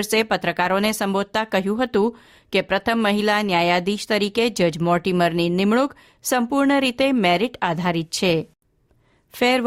પત્રકારોને સંબોધતા કહ્યું હતું કે પ્રથમ મહિલા ન્યાયાધીશ તરીકે જજ મોર્ટિમરની નિમણૂક સંપૂર્ણ રીતે મેરિટ આધારિત છે ફેરવર્ક